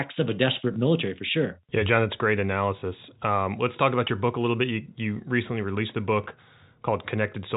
acts of a desperate military for sure. Yeah, John, that's great analysis. Um, let's talk about your book a little bit. You, you recently released a book called Connected